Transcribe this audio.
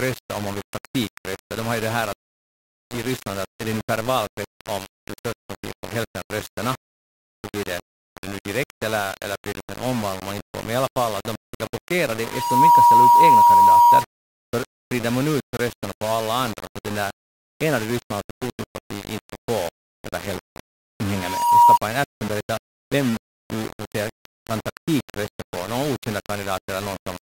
rösta om man vill taktikrösta. De har ju det här att i Ryssland att är det nu per valkrets om det största partiet får hälften rösterna så blir det är det nu direkt eller, eller blir det sen omval om man inte får? Men i alla fall att de försöker blockera det. Eftersom de inte kan ställa upp egna kandidater så sprider man ut rösterna på alla andra. Så den där enade Ryssland, alltså Putins parti, inte ska få över hälften. Ni hänger med. De skapar en app som berättar vem du så att säga, kan taktikrösta på. Någon okända kandidat eller någon som